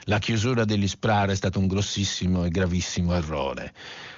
La chiusura degli SPRAR è stato un grossissimo e gravissimo errore.